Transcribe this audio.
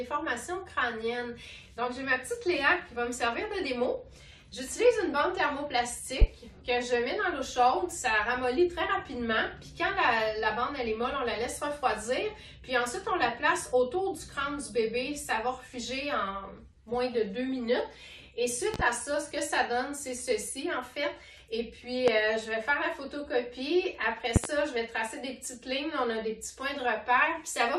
déformation crânienne. Donc, j'ai ma petite Léa qui va me servir de démo. J'utilise une bande thermoplastique que je mets dans l'eau chaude, ça ramollit très rapidement. Puis quand la, bande elle est molle, on la laisse refroidir. Puis ensuite, on la place autour du crâne du bébé. Ça va refiger en moins de deux minutes. Et suite à ça, ce que ça donne, c'est ceci. En fait, et puis, euh, je vais faire la photocopie. Après ça, je vais tracer des petites lignes. On a des petits points de repère. Puis, ça va